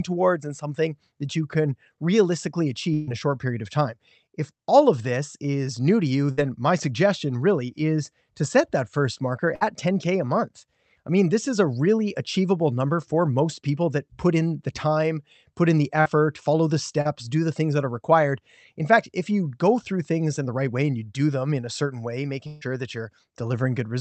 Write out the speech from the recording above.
towards and something that you can realistically achieve in a short period of time. If all of this is new to you, then my suggestion really is to set that first marker at 10K a month. I mean, this is a really achievable number for most people that put in the time, put in the effort, follow the steps, do the things that are required. In fact, if you go through things in the right way and you do them in a certain way, making sure that you're delivering good